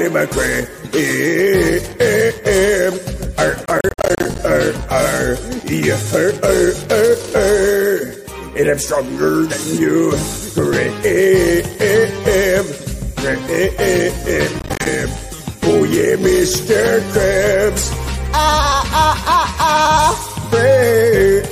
am a cray. Ar ar ar ar ar. Yeah, ar ar ar ar. And I'm stronger than you. Cray. Cray you, Mr. Krabs. Ah, ah, ah, ah. Babe.